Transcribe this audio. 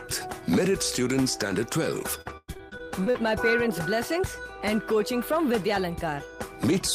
merit student standard 12. With my parents' blessings and coaching from Vidyalankar. Meet